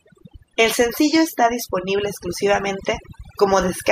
El sencillo está disponible exclusivamente como descarga